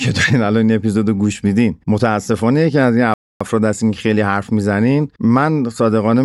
که دارین الان این اپیزود گوش میدین متاسفانه یکی از این افراد هستین که خیلی حرف میزنین من صادقانه